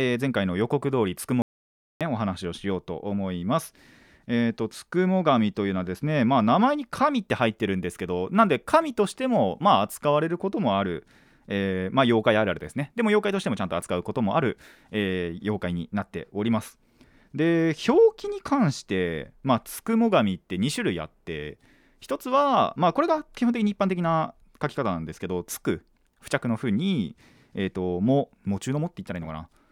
えー、前回の予告通りつくもねお話をしようと思います。えーと、つくも神というのはですね、まあ、名前に神って入ってるんですけどなんで神としても、まあ、扱われることもある、えー、まあ、妖怪あるあるですねでも妖怪としてもちゃんと扱うこともある、えー、妖怪になっておりますで表記に関して、まあ、つくも神って2種類あって1つは、まあ、これが基本的に一般的な書き方なんですけどつく付着の「ふ」に「えっ、ー、と、も、喪中のもって言ったらいいのかな。